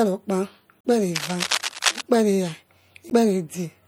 Ukperokpa ukpere eda ukpere era ikpere idge